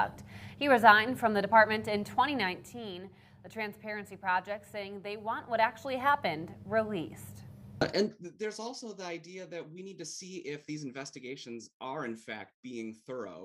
He resigned from the department in 2019. The Transparency Project saying they want what actually happened released. And there's also the idea that we need to see if these investigations are, in fact, being thorough